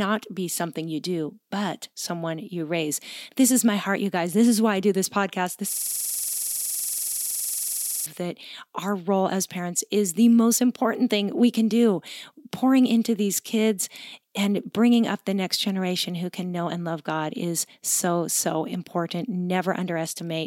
not be something you do, but someone you raise. This is my heart, you guys. This is why I do this podcast. This that our role as parents is the most important thing we can do pouring into these kids and bringing up the next generation who can know and love God is so, so important. Never underestimate